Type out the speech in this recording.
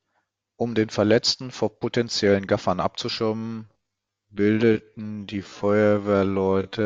Um den Verletzten von potenziellen Gaffern abzuschirmen, bildeten die Feuerwehrleute